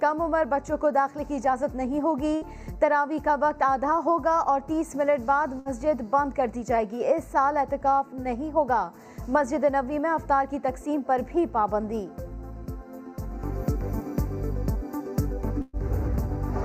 कम उम्र बच्चों को दाखिले की इजाज़त नहीं होगी तरावी का वक्त आधा होगा और तीस मिनट बाद मस्जिद बंद कर दी जाएगी इस साल एहतिकाफ नहीं होगा मस्जिद नबी में अवतार की तकसीम पर भी पाबंदी